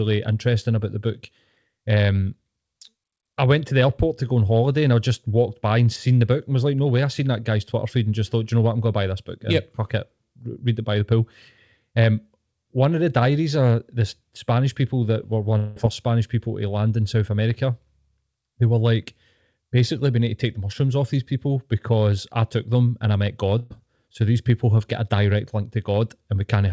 really interesting about the book, um I went to the airport to go on holiday and I just walked by and seen the book and was like, no way, I seen that guy's Twitter feed and just thought, you know what, I'm gonna buy this book. And yep. Fuck it. Read it by the pool. Um, one of the diaries of the Spanish people that were one first Spanish people to land in South America, they were like, basically, we need to take the mushrooms off these people because I took them and I met God. So these people have got a direct link to God and we can't